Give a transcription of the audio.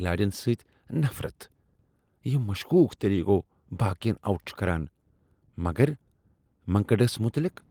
کھلاڑین سۭتۍ نفرت یم مشکوک طریقو باقین آؤٹ چھ کران مگر منکڈنگس متعلق